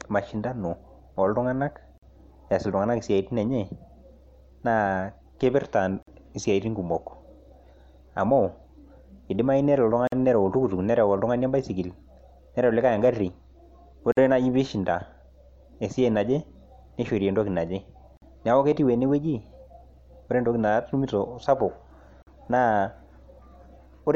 mashindano ooltung'anak ees iltung'anak isiaitin enye naa kipirta isiaitin kumok amu idimayu nelo oltung'ani nereu oltukutuk, nereu oltung'ani embaisikil, nereu likae engari, ore naai peishinda esiai naje neishori entoki naje. Neeku etiu enewueji, ore entoki natumito sapuk naa ore